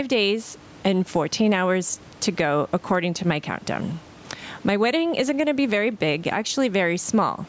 days and 14 hours to go, according to my countdown. My wedding isn't going to be very big, actually, very small.